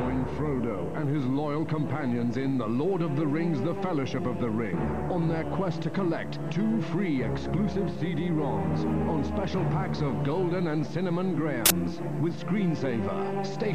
Join Frodo and his loyal companions in The Lord of the Rings The Fellowship of the Ring on their quest to collect two free exclusive CD-ROMs on special packs of Golden and Cinnamon Grahams with screensaver,